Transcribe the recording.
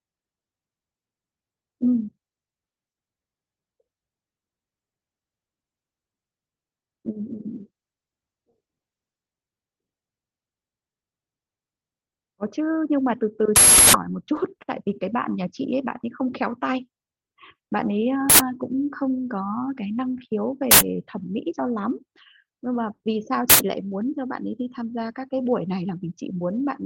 ừ, ừ. ừ. ừ. có chứ nhưng mà từ từ cho chị hỏi một chút tại vì cái bạn nhà chị ấy bạn ấy không khéo tay bạn ấy à, cũng không có cái năng khiếu về thẩm mỹ cho lắm nhưng mà vì sao chị lại muốn cho bạn ấy đi tham gia các cái buổi này là vì chị muốn bạn